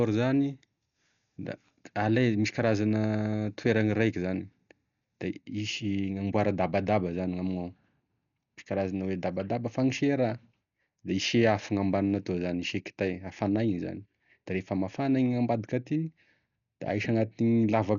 zany, da alay misy karazana toeragny raiky zany da hisy agnambora dabadaba, zany gnamign'ao misy karazana hoe dabadaba fagnisiha raha, da hise afo zany gnambadiky atoa, hise kitay, hafanay zany ,da rehefa mafana zany gn'ambadiky aty ka ahisy agnatinigny lavaky